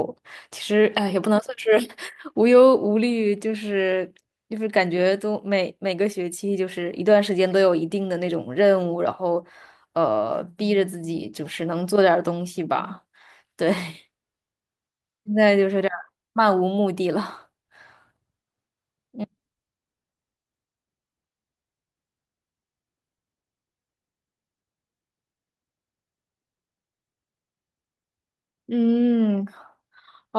活。其实哎，也不能算是 无忧无虑，就是就是感觉都每每个学期就是一段时间都有一定的那种任务，然后呃逼着自己就是能做点儿东西吧，对。现在就是这样漫无目的了。嗯，